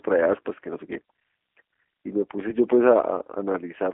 trae aspas, que no sé qué. Y me puse yo pues a, a analizarlo